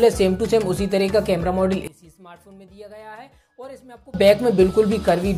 है same to same उसी तरह का कैमरा मॉडल इसी स्मार्टफोन में दिया गया है और इसमें आपको बैक में बिल्कुल भी कर्वी